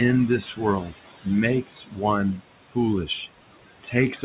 in this world makes one foolish, takes